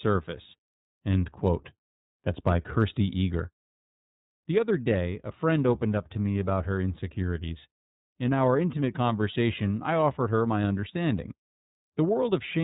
surface. That's by Kirsty Eager. The other day, a friend opened up to me about her insecurities. In our intimate conversation, I offered her my understanding. The world of shame